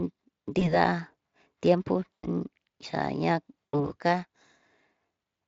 nrida'a, tiempo aña kuka,